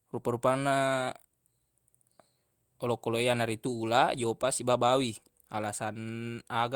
rupa-rupanna olokoq e yanaritu ulaq jopang siba bawi alasan aga